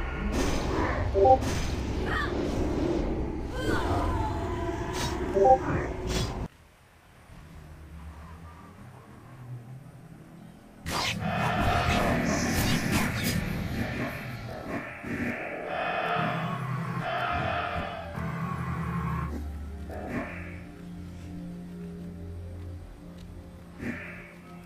I'm